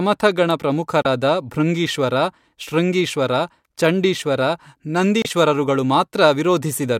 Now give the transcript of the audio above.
ಪ್ರಮಥಗಣ ಪ್ರಮುಖರಾದ ಭೃಂಗೀಶ್ವರ, ಶೃಂಗೀಶ್ವರ, ಚಂಡೀಶ್ವರ, ನಂದೀಶ್ವರರುಗಳು ಮಾತ್ರ ವಿರೋಧಿಸಿದರು